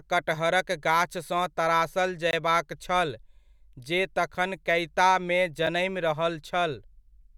कटहरक गाछसँ तरासल जयबाक छल, जे तखन कैतामे जनमि रहल छल।